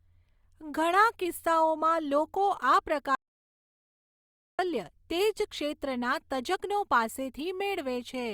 ઘણા કિસ્સાઓમાં લોકો આ પ્રકારનું કૌશલ્ય તે જ ક્ષેત્રના તજજ્ઞો પાસેથી મેળવે છે.